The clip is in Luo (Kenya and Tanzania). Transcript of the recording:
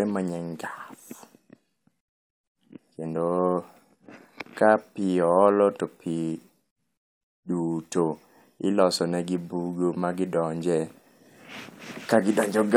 ma nyangafu kendo ka pii oolo to pii duto iloso negi bugo magidonje ka gidonjo